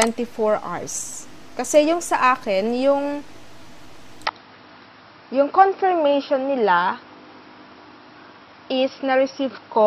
24 hours. Kasi yung sa akin, yung yung confirmation nila is na-receive